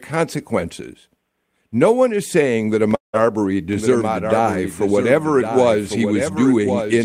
consequences. No one is saying that Ahmaud Arbery deserved to die for whatever it was he was doing inside